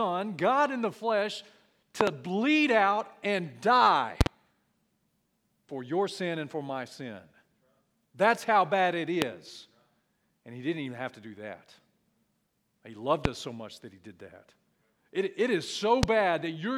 son, God in the flesh, to bleed out and die for your sin and for my sin. That's how bad it is. And he didn't even have to do that. He loved us so much that he did that. It, it is so bad that your